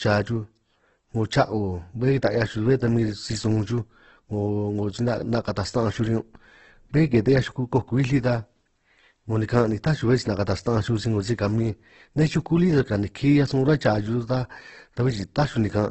cha xuj 'ngo cha'u, bé ta 'hiaj xuj bé ta huin si-sun xuj 'ngo si 'na' 'na' kataj sna'anj xuj riñun', bé ke ta 'hiaj chuku kokwi lí ta 'ngo nikan' ni tá xuj bé si 'na' kataj san'anj xuj si 'ngo si kamin, nej xuku lí ta ni ta kaniki 'hiaj sun ruhua chaa xuj, ta bé chii' taj xuj nikan'